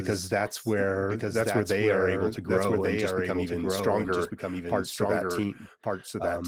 yes. because that's where that's where they are able to grow and just become even stronger parts of that